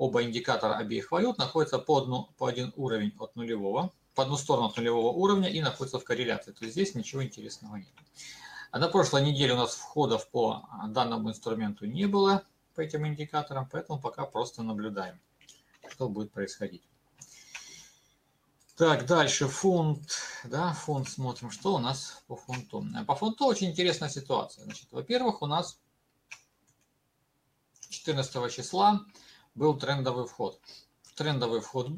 оба индикатора обеих валют находятся по, одну, по один уровень от нулевого, по одну сторону от нулевого уровня и находятся в корреляции. То есть здесь ничего интересного нет. А на прошлой неделе у нас входов по данному инструменту не было, по этим индикаторам, поэтому пока просто наблюдаем, что будет происходить. Так, дальше фунт, да, фунт смотрим, что у нас по фунту. По фунту очень интересная ситуация. Значит, во-первых, у нас 14 числа был трендовый вход. Трендовый вход